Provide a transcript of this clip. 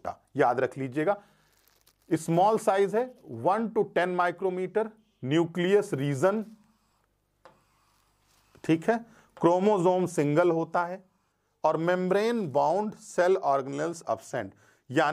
याद रख लीजिएगा स्मॉल साइज है one two ten micrometer nucleus region ठीक है क्रोमोजोम सिंगल होता है और membrane bound cell organelles absent